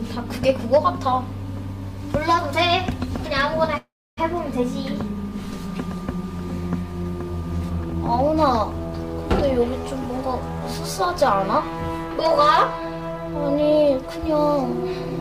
다 그게 그거 같아. 몰라도 돼. 그냥 아무거나 해보면 되지. 아우나, 근데 여기 좀 뭔가 수수하지 않아? 뭐가? 아니, 그냥.